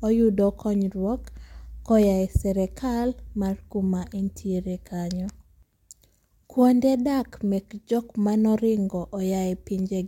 oyudo konyruok koa e serikal, mar kuma entiere kanyo. Kuonde dak mek jomanoringo oyae e pinjegi